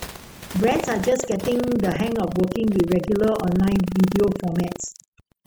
brands are just getting the hang of working with regular online video formats